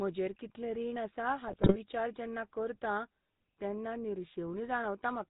म्हजेर कितलें रीण आसा हाचो विचार जेन्ना करतां तेन्ना निरशेवणी जाणवता